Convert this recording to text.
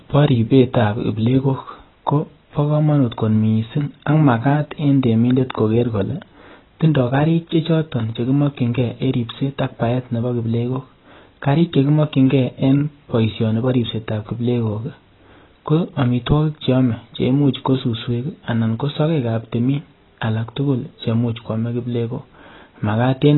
bo ripetab plegok ko bo komonut kot mising ak makat eng temindet koker kole tindoi karik choto che kimokyingei en ripset ak baetab kiplegok, karik che kimokyingei en boisioni bo ripsetab kiplegok ii, ko amitwogik che ome cheimuch ko suswek anan ko sokekab timin alak tugul che much kwome kiplegok, makat eng